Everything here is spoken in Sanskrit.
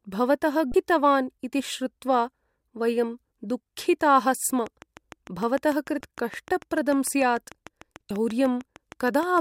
भवतः लुण्ठितवान् इति श्रुत्वा वयं दुःखिताः स्म, भवतः कृते कष्टप्रदं स्यात्। चौर्यं कदा